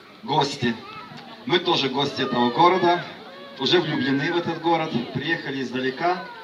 гости. Мы тоже гости этого города, уже влюблены в этот город, приехали издалека,